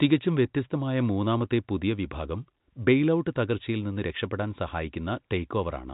തികച്ചും വ്യത്യസ്തമായ മൂന്നാമത്തെ പുതിയ വിഭാഗം ബെയിൽഔട്ട് തകർച്ചയിൽ നിന്ന് രക്ഷപ്പെടാൻ സഹായിക്കുന്ന ടേക്ക്ഓവർ ആണ്.